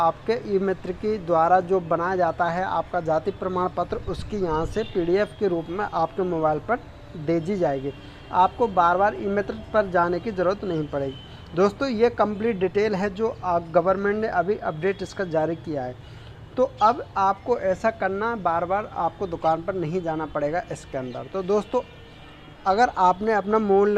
आपके ई मित्र के द्वारा जो बनाया जाता है आपका जाति प्रमाण पत्र उसकी यहाँ से पीडीएफ के रूप में आपके मोबाइल पर भेजी जाएगी आपको बार बार ई मित्र पर जाने की ज़रूरत नहीं पड़ेगी दोस्तों ये कंप्लीट डिटेल है जो आप गवर्नमेंट ने अभी अपडेट इसका जारी किया है तो अब आपको ऐसा करना बार बार आपको दुकान पर नहीं जाना पड़ेगा इसके अंदर तो दोस्तों अगर आपने अपना मूल